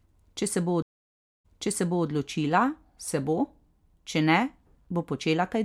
Če se bo odločila, se bo, če ne, bo počela kaj